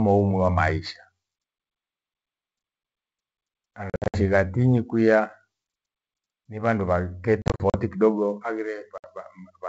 umwi wa maisha. Agha ghashika tinyi kwia ni vandu vavukee tofauti kidogo aghire